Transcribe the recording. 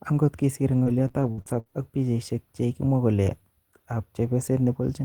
Akot kisir ngoliot ab Whatsapp ak pichaisiek chekikimwa kole ab chepyoset ne bolchin.